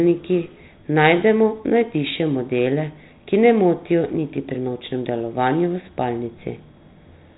najdemo najtišje modele, ki ne motijo niti pri nočnem delovanju v spalnici.